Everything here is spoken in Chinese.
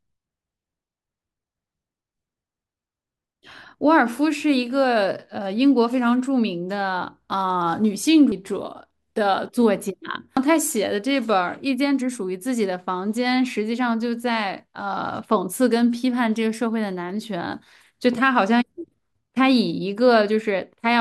沃尔夫是一个呃英国非常著名的啊、女性主者的作家，后她写的这本儿《一间只属于自己的房间》，实际上就在呃讽刺跟批判这个社会的男权。就她好像她以一个就是她要